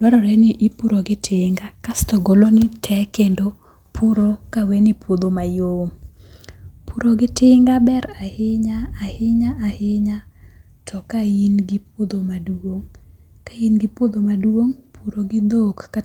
dwarore ni ipuro gi tinga kasto goloni te kendo puro ka weni puodho mayom. Puro gi tinga ber ahinya ahinya ahinya to ka in gi puodho maduong'. Ka in gi puodho maduong', puro gi dhok kata